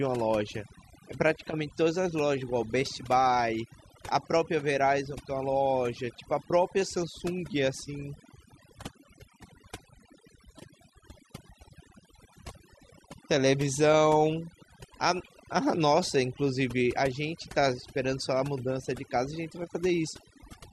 uma loja. É praticamente todas as lojas, igual Best Buy, a própria Verizon, que é uma loja, tipo a própria Samsung, assim, televisão. A, a nossa, inclusive, a gente tá esperando só a mudança de casa, a gente vai fazer isso.